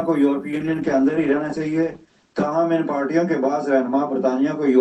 کو یورپی یونین کے اندر ہی رہنا چاہیے تاہم ان پارٹیوں کے بعض رہنما برطانیہ کو